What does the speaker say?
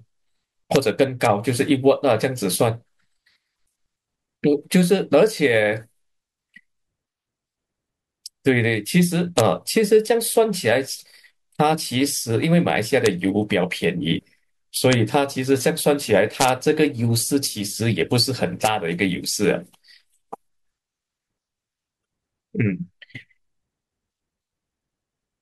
或者更高，就是一瓦那这样子算，就就是而且对对，其实呃，其实这样算起来，它其实因为马来西亚的油比较便宜，所以它其实这样算起来，它这个优势其实也不是很大的一个优势啊。嗯，